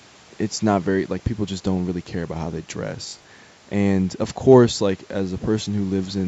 it's not very like people just don't really care about how they dress and of course like as a person who lives